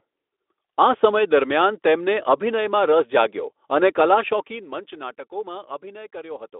આ સમય દરમિયાન, તેમણે અભિનયમાં રસ જાગ્યો અને કલાશોખીન મંચ નાટકોમાં અભિનય કર્યો હતો.